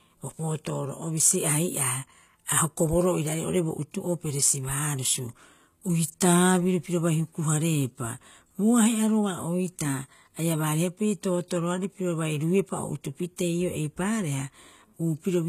bo pootooro'obisi ai'aa, a hokoboroo oiraare bo utu'oo peresibaarusu. Oitaa biru piro bai huku- hareepa bo ahe'a roga'a oitaa haia baariha piri tootoroarei piro bai ruiepa o utupitee ii'oo. Eipaareha, piro